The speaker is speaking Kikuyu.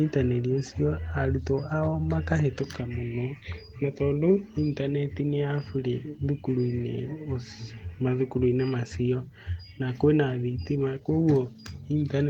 ũnyitanĩri ũcio arutwo ao makahĩtũka mũno nĩ tondũ intaneti nĩ ya burĩ thukuru-inĩ ũguo mathukuru-inĩ macio, na kwĩna thitima. Ũguo intaneti